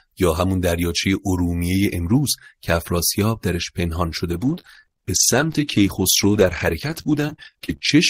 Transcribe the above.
یا همون دریاچه ارومیه امروز که افراسیاب درش پنهان شده بود به سمت کیخسرو در حرکت بودند که